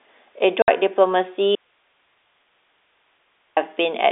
adroit diplomacy have been at